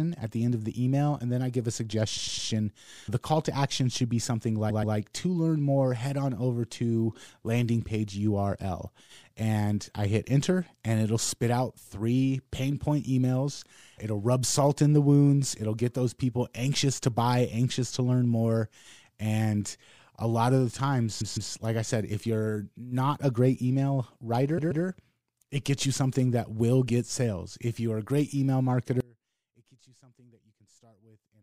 at the end of the email, and then I give a suggestion. The call to action should be something like to learn more, head on over to landing page URL. And I hit enter, and it'll spit out three pain point emails. It'll rub salt in the wounds, it'll get those people anxious to buy, anxious to learn more. And a lot of the times, like I said, if you're not a great email writer, it gets you something that will get sales. If you are a great email marketer, and